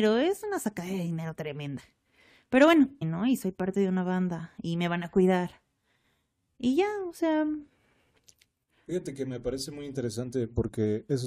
es una saca de dinero tremenda. Pero bueno, ¿no? Y soy parte de una banda y me van a cuidar. Y ya, o sea, Fíjate que me parece muy interesante porque eso